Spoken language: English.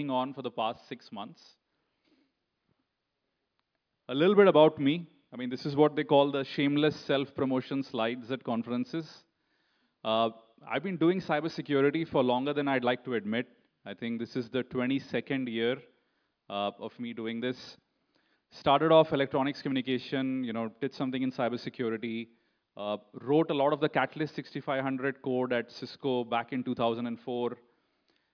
on for the past six months. A little bit about me. I mean, this is what they call the shameless self-promotion slides at conferences. Uh, I've been doing cybersecurity for longer than I'd like to admit. I think this is the 22nd year uh, of me doing this started off electronics communication, you know, did something in cybersecurity, uh, wrote a lot of the Catalyst 6500 code at Cisco back in 2004.